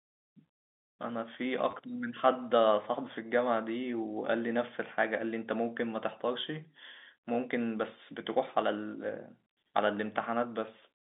انا في اكتر من حد صاحبي في الجامعة دي وقال لي نفس الحاجة قال لي انت ممكن ما تحضرش ممكن بس بتروح على ال على الامتحانات بس